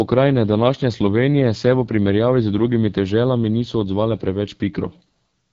pokrajine današnje Slovenije se v primerjavi z drugimi deželami niso odzvale preveč pikro.